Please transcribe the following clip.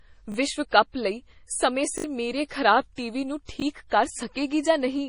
ਵਿਸ਼ਵ ਕੱਪ ਲਈ ਸਮੇਂ ਸਿਰ ਮੇਰੇ ਖ਼ਰਾਬ ਟੀਵੀ ਨੂੰ ਠੀਕ ਕਰ ਸਕੇਗੀ ਜਾਂ ਨਹੀਂ।